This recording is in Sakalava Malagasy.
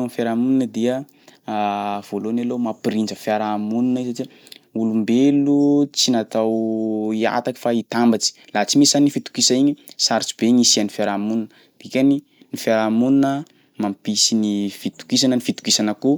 am'fiarahamonina dia voalohany aloha mampirindra fiarahamonina izy satria olombelo tsy natao ihataky fa itambatsy, laha tsy misy zany fitokisana igny sarotry be gny hisian'ny fiarahamonina dikany, ny fiarahamonina mampisy ny fitokisana, ny fitokisana koa